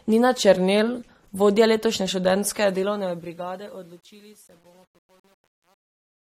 Nina Černelj, vodja letošnje Študentske delovne brigade: "Odločili se bomo prihodnjo pomlad.